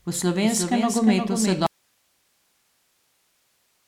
V slovenskem nogometu se dobro